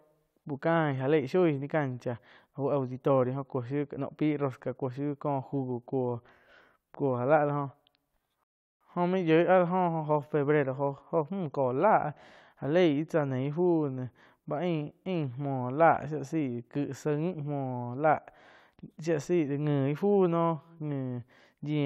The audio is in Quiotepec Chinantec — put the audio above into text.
úh cain ja léh shoi ni cancha au auditorio jo tís shiu cá noh pai rosca cuoh shiu có jugo. cuo-cuo jáh lá áh la joh jóh main yoih áh la jho oh febrero joh-joh kó láh já lei íh tsáh nein íh fu bá ain-ain muoh láh shái la záih kih zain muo láh shía zaí nji íh fuu noh nji